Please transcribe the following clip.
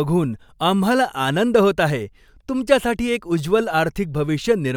बघून आम्हाला आनंद होत आहे, तुमच्यासाठी एक उज्ज्वल आर्थिक भविष्य